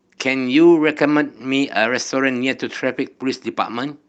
can you recommend me a restaurant near Traffic Police Department